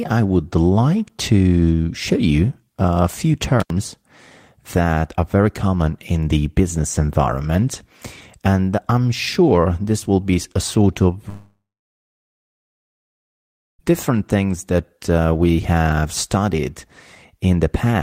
I would like to show you a few terms that are very common in the business environment and I'm sure this will be a sort of different things that uh, we have studied in the